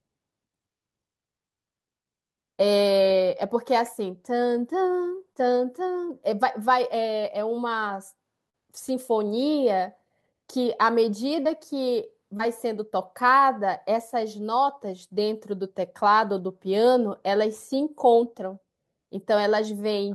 É, é porque é assim. Tan, tan, tan, tan. É, vai, vai- é, é uma sinfonia que, à medida que vai sendo tocada, essas notas dentro do teclado ou do piano, elas se encontram. Então, elas vêm